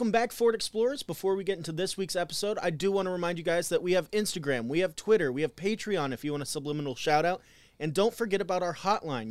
back, Ford Explorers. Before we get into this week's episode, I do want to remind you guys that we have Instagram, we have Twitter, we have Patreon if you want a subliminal shout out. And don't forget about our hotline.